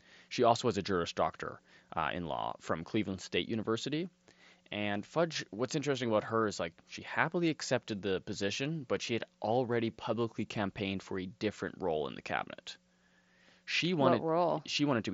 She also has a Juris Doctor uh, in law from Cleveland State University and Fudge, what's interesting about her is like she happily accepted the position, but she had already publicly campaigned for a different role in the cabinet. She wanted what role? she wanted to